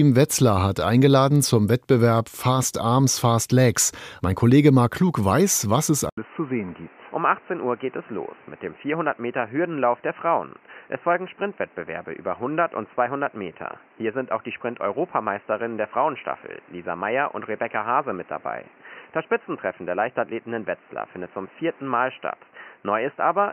Wetzlar hat eingeladen zum Wettbewerb Fast Arms, Fast Legs. Mein Kollege Mark Klug weiß, was es alles zu sehen gibt. Um 18 Uhr geht es los mit dem 400 Meter Hürdenlauf der Frauen. Es folgen Sprintwettbewerbe über 100 und 200 Meter. Hier sind auch die Sprint-Europameisterinnen der Frauenstaffel, Lisa Meyer und Rebecca Hase mit dabei. Das Spitzentreffen der Leichtathleten in Wetzlar findet zum vierten Mal statt. Neu ist aber,